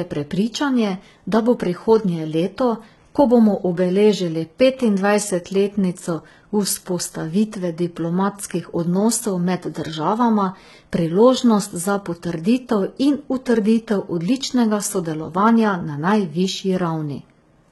prepričanje, da bo prihodnje leto, ko bomo obeležili petindvajsetletnico vzpostavitve diplomatskih odnosov med državama, priložnost za potrditev in utrditev odličnega sodelovanja na najvišji ravni.